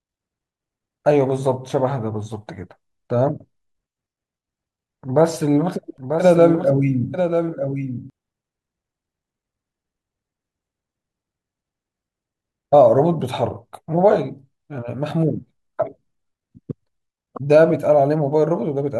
ايوه بالظبط شبه ده بالظبط كده تمام بس اللي مثلا كده ده بيبقى وين اه روبوت بيتحرك موبايل يعني محمول ده بيتقال عليه موبايل روبوت وده بيتقال